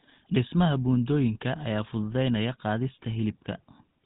Dhismaha buundooyinka ayaa fududeynaya qaadista hilibka.